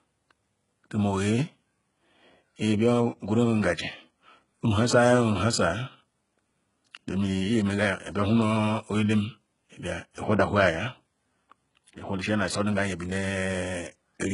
till oye ebia gweru ngalu ruhasar ruhasar emega ebia hu nu oyekm ehordahor ngem ebido eria